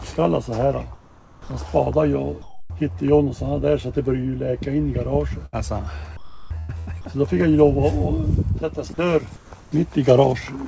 spikskallar så här. han spadade ju och hittade ju något sånt där så att det började ju läka in i garaget. Alltså. så då fick han ju lov att sätta stör mitt i garaget.